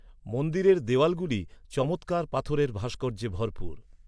মন্দিরের দেওয়ালগুলি চমৎকার পাথরের ভাস্কর্যে ভরপুর।